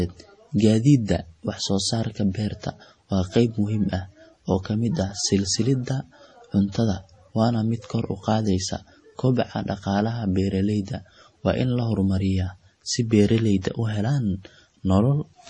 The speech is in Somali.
gaadiididda waxsoosaarka beerta waa qayb muhiim ah oo ka mid ah silsiladda cuntada waana mid kor u qaadaysa koboca dhaqaalaha beeraleyda. Waa in la horumariyaa si beeraleydu u helaan nolol